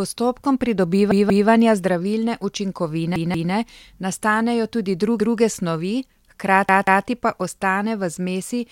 postopkom pridobivanja zdravilne učinkovine nastanejo tudi druge snovi, hkrati pa ostane v zmesi